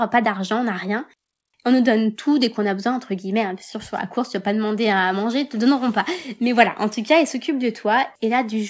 pas d'argent, on n'a rien. On nous donne tout dès qu'on a besoin, entre guillemets. Hein. Bien sûr, sur la course, tu vas pas demander à manger, ils te donneront pas. Mais voilà, en tout cas, ils s'occupent de toi. Et là, du